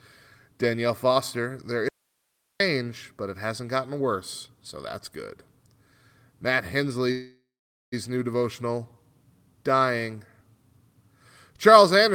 Danielle Foster, There Change, but it hasn't gotten worse, so that's good. Matt Hensley's new devotional, Dying. Charles